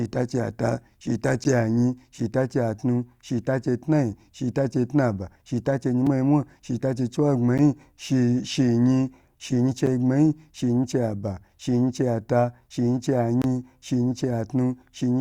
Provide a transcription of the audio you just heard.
shitachata shitachayi shitachatu shitache tnayin shitache tnaba shitache yinmwa yinmwa shita chechiwagbmayi shin shiyin shiyin chebmayi shiyinchaba shiyinchata shiyin chau shiyin